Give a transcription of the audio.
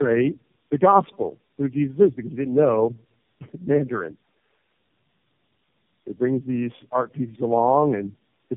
the gospel, who Jesus is, because he didn't know Mandarin. So he brings these art pieces along, and the